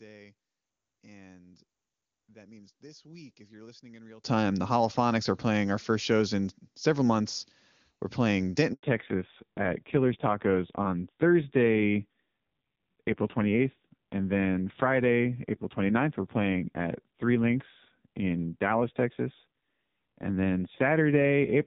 Tuesday, and that means this week, if you're listening in real time, the Holophonics are playing our first shows in several months. We're playing Denton, Texas at Killer's Tacos on Thursday, April 28th. And then Friday, April 29th, we're playing at Three Links in Dallas, Texas. And then Saturday, April